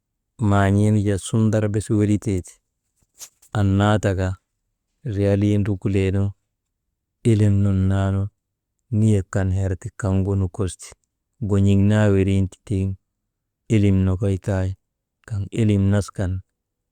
maan̰iinu jaa sundar bes weliteeti. Anna taka riyaliinu ndrukulee nu ilim nun naa nu niyek kan herti kaŋgu nukosti, gon̰eŋ naa wirinti tiŋ, ilim nokoy kay, kaŋ ilim nas kan